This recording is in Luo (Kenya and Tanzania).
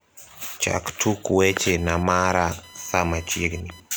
chak tuk weche na mara saa machiegni